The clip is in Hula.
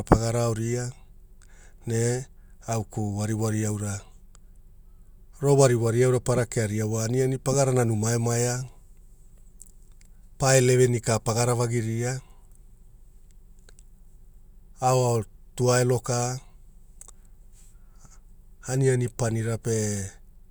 paga raoria ne auku wariwari aura, ro wariwari aura para keariawa ganigani maparara numai ma e pae levei pagara vagiria gau tuelo ka aniani panira pe